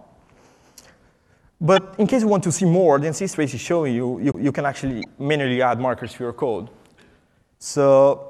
But in case you want to see more than systrace is showing you, you can actually manually add markers to your code. So